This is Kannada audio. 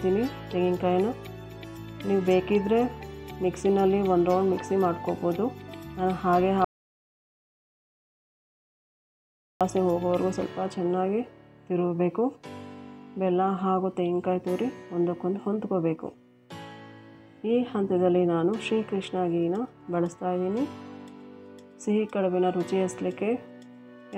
ತೆಂಗಿನಕಾಯಿನ ನೀವು ಬೇಕಿದ್ದರೆ ಮಿಕ್ಸಿನಲ್ಲಿ ಒಂದು ರೌಂಡ್ ಮಿಕ್ಸಿ ಮಾಡ್ಕೋಬೋದು ನಾನು ಹಾಗೆ ವಾಸಿ ಹೋಗೋವರೆಗೂ ಸ್ವಲ್ಪ ಚೆನ್ನಾಗಿ ತಿರುಗಬೇಕು ಬೆಲ್ಲ ಹಾಗೂ ತೆಂಗಿನಕಾಯಿ ತುರಿ ಒಂದಕ್ಕೊಂದು ಹೊಂದ್ಕೋಬೇಕು ಈ ಹಂತದಲ್ಲಿ ನಾನು ಶ್ರೀಕೃಷ್ಣ ಗೀನ ಬಳಸ್ತಾ ಇದ್ದೀನಿ ಸಿಹಿ ಕಡುಬಿನ ರುಚಿ ಎಸ್ಲಿಕ್ಕೆ